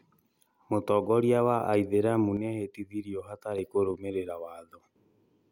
Mũtongoria wa aithĩramu nĩehĩtithirio hatarĩ kũrũmĩrĩra watho